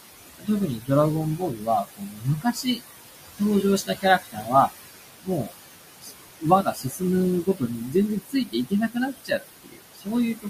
特にドラゴンボールは、こう、もう昔登場したキャラクターは、もう、輪が進むごとに全然ついていけなくなっちゃうっていう、そういう特